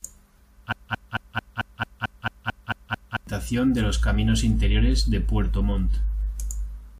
pavimentación de los caminos interiores de Puerto Montt.